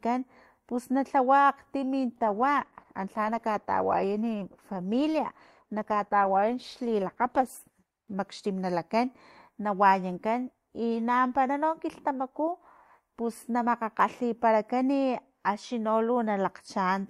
pus nalhawa akgtimitawa anlha nakatawayani familia, na katawayan xli lakgapast makxtim nalakan na wayankan i nampara no kilhtamaku, pus namakgakgalhiparakan i axni no na lakgchaan